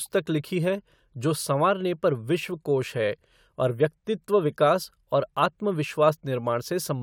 पुस्तक लिखी है जो संवारने पर विश्वकोश है और व्यक्तित्व विकास और आत्मविश्वास निर्माण से